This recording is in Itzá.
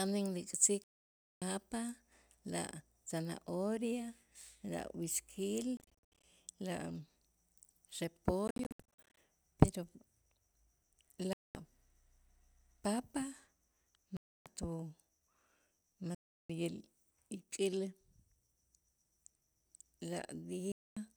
Tan inlik'sik papa, la zanahoria, la güisquil, la repollo pero la papa tu ma' li'il- lik'il la día